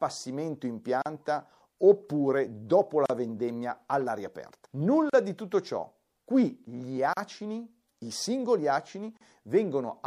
l'appassimento in pianta oppure dopo la vendemmia all'aria aperta. Nulla di tutto ciò. Qui gli acini, i singoli acini, vengono